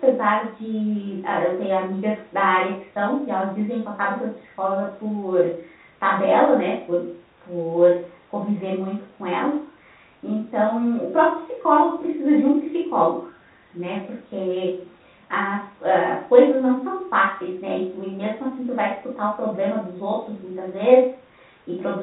apesar de ah, eu ter amigas da área que são, e elas dizem que eu acabo sendo psicóloga por tabela, né? Por, por conviver muito com elas. Então, o próprio psicólogo precisa de um psicólogo, né? Porque as, ah, as coisas não são fáceis, né? E tu, e mesmo assim, tu vai escutar o problema dos outros muitas vezes, e